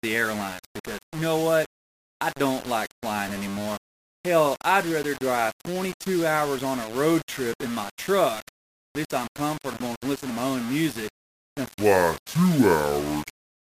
the airlines because you know what? I don't like flying anymore. Hell, I'd rather drive 22 hours on a road trip in my truck, at least I'm comfortable and can listen to my own music, than fly two hours